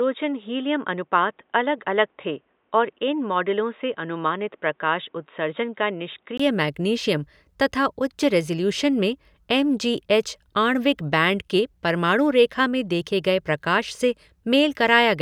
hydrogen helium अनुपात अलग अलग थे और इन मॉडलों से अनुमानित प्रकाश उत्सर्जन का निष्क्रिय मैग्नीशियम तथा उच्च रेज़ोल्यूशन में एम जी एच आणविक बैंड के परमाणु रेखा में देखे गए प्रकाश से मेल कराया